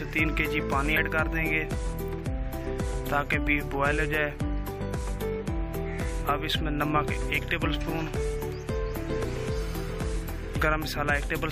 से तीन के जी पानी ऐड कर देंगे ताकि बीफ बॉयल हो जाए अब इसमें नमक एक टेबल स्पून गर्म मसाला एक टेबल